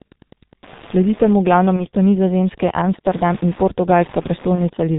Sledita mu glavno mesto Nizozemske Amsterdam in portugalska prestolnica